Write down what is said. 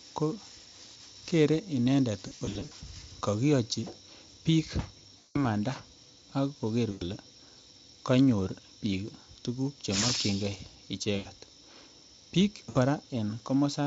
ko kere inendet kole kakiyachi piik imanda akoker kole konyor piik tukuk chemakchinigei icheket piik kora eng' komosatan